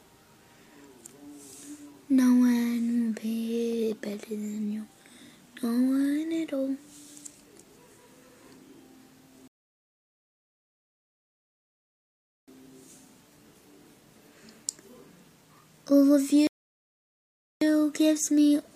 No one will be better than you. No one at all. All of you gives me